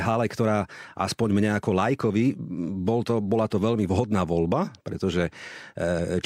hale, ktorá aspoň mne ako lajkovi, bol to, bola to veľmi vhodná voľba, pretože e,